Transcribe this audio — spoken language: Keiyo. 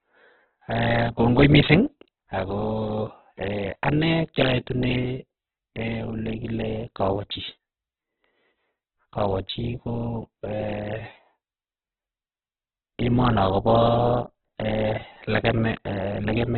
kongoi mising, ako ane kyaetune olekile kawachii, kawachii ko emeno kopa lekeme lekemeet